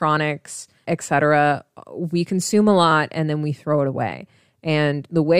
electronics, etc. We consume a lot and then we throw it away. And the way